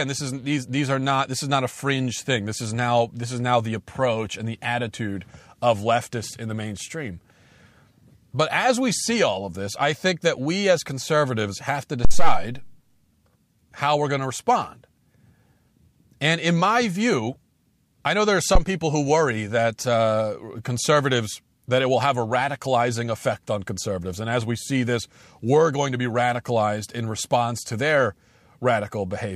this is these these are not this is not a fringe thing. This is now this is now the approach and the attitude of leftists in the mainstream. But as we see all of this, I think that we as conservatives have to decide how we're going to respond. And in my view, I know there are some people who worry that uh, conservatives that it will have a radicalizing effect on conservatives. And as we see this, we're going to be radicalized in response to their radical behavior.